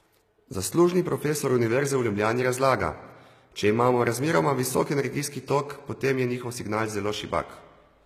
Zaslužni profesor univerze v Ljubljani razlaga: "Če imamo razmeroma visok energijski tok, potem je njihov signal zelo šibak.